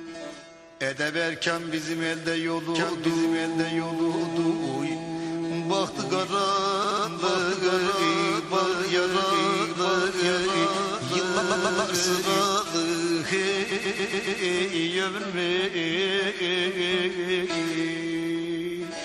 Edeberken bizim elde yoludu Baktı karalı, bağır yaralı Yıllar sıralı, hey, ömrümü